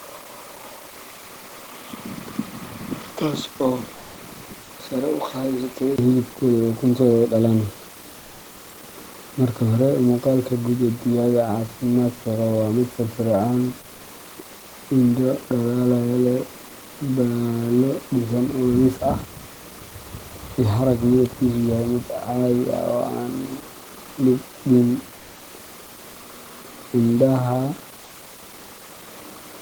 taasoo sare u qaadaysa tayada hilibkooda ama ukunta ay dhalaan. Marka hore, muuqaalka guud ee digaagga caafimaadka qaba waa mid firfircoon, indho dhalaalaya leh, baallo dhisan oo nadiif ah, iyo harag midabkiisu yahay mid caadi ah oo aan libdhin. Indhaha.